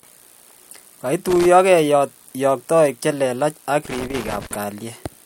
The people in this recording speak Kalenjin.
kaituiyokei yoktoik chelelach ak rip ab kalyet